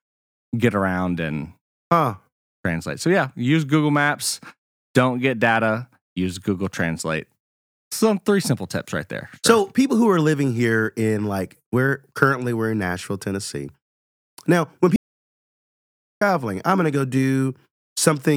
get around and huh. Translate. So yeah, use Google Maps. Don't get data. Use Google Translate. Some three simple tips right there. Sure. So people who are living here in like we're currently we're in Nashville, Tennessee. Now, when people traveling, I'm going to go do something